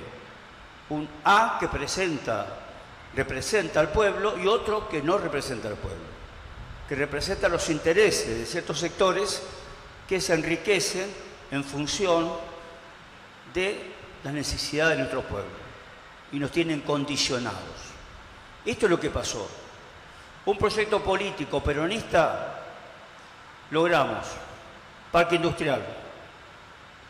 Un A que presenta, representa al pueblo y otro que no representa al pueblo, que representa los intereses de ciertos sectores que se enriquecen en función de la necesidad de nuestro pueblo y nos tienen condicionados. Esto es lo que pasó. Un proyecto político peronista logramos. Parque industrial.